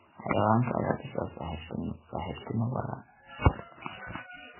Xayawaanka ayaa dhisa saaxiibtimo waara.